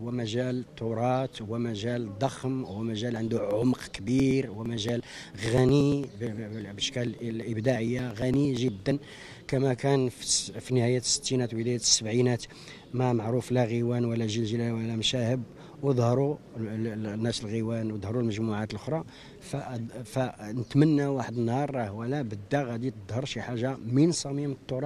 هو مجال تراث هو مجال ضخم هو مجال عنده عمق كبير هو مجال غني باشكال الابداعيه غني جدا كما كان في نهايه الستينات وبدايه السبعينات ما معروف لا غيوان ولا جلجله ولا مشاهب وظهروا الناس الغيوان وظهروا المجموعات الاخرى فنتمنى واحد النهار راه ولا بدا غادي تظهر شي حاجه من صميم التراث